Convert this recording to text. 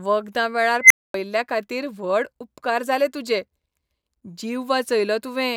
वखदां वेळार पावयल्ल्याखातीर व्हड उपकार जाले तुजे. जीव वाचयलो तुवें